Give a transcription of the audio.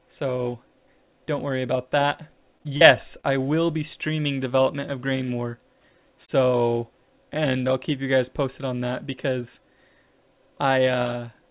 So don't worry about that. Yes, I will be streaming development of Grain War. So and I'll keep you guys posted on that because I uh